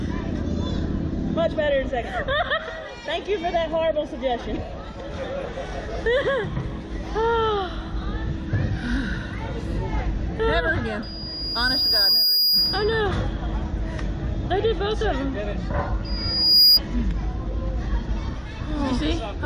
Much better in second. Thank you for that horrible suggestion. never again. Honest to God, never again. I know. I did both of them. See,